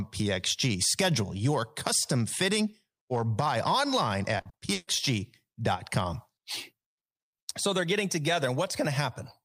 PXG. Schedule your custom fitting or buy online at pxg.com. So they're getting together, and what's going to happen?